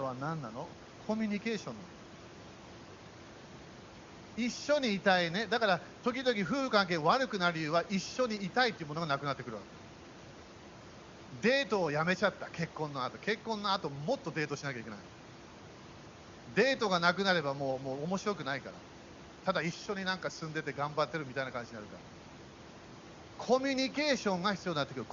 は何なのコミュニケーションなの。一緒にいたいね。だから時々夫婦関係悪くなる理由は一緒にいたいっていうものがなくなってくるわけ。デートをやめちゃった結婚の後結婚の後もっとデートしなきゃいけないの。デートがなくなればもうもう面白くないから。ただ一緒になんか住んでて頑張ってるみたいな感じになるからコミュニケーションが必要になってくる